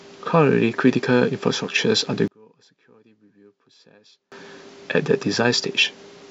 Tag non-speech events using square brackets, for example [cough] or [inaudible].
[noise] currently critical infrastructures undergo a security review process at the design stage